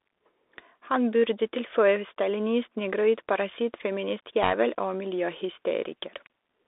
Han burde tilføye "stalinist", "negroid", "parasitt", "feministjævel" og "miljøhysteriker".